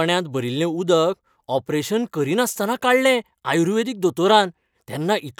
कण्यांत भरिल्लें उदक ऑपरेशन करिनासतना काडलें आयुर्वेदीक दोतोरान तेन्ना